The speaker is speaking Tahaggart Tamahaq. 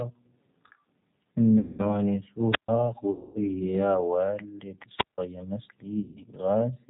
ⵏⵏ ⴰⵡⴰⵏⵉ ⵙⵓⵀⴰ ⴽⵡⴻⵡⴰⵔⵉ ⵢⴰⴰ ⵡⴰ ⴰⵍ ⵍⵉⵜⵙⵍⴰ ⵢⴻⵎⴻⵙⵍⵉ ⴳⵀⴰⴰⵙ.